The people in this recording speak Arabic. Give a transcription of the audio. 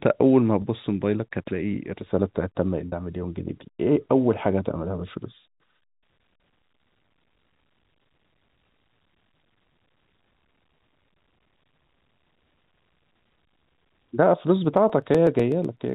أول ما تبص موبايلك هتلاقي الرسالة بتاعت تم إيداع مليون جنيه دي إيه أول حاجة هتعملها بالفلوس؟ لا فلوس بتاعتك هي جايه لك هي